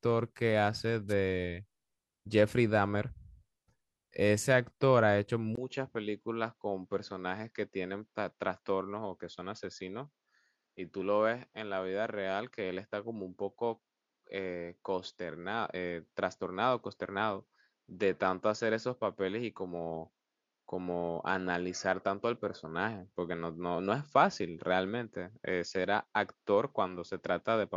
actor que hace de Jeffrey Dahmer. Ese actor ha hecho muchas películas con personajes que tienen ta- trastornos o que son asesinos Y tú lo ves en la vida real que él está como un poco eh, consternado, eh, trastornado, consternado de tanto hacer esos papeles y como, como analizar tanto al personaje, porque no, no, no es fácil realmente eh, ser a- actor cuando se trata de